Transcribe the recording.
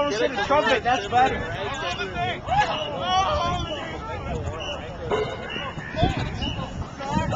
almost hit a trumpet, that's better.